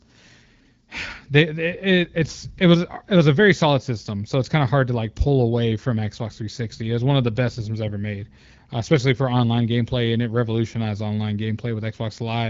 They, they it, it's it was it was a very solid system, so it's kind of hard to like pull away from Xbox 360. It was one of the best systems ever made, uh, especially for online gameplay, and it revolutionized online gameplay with Xbox Live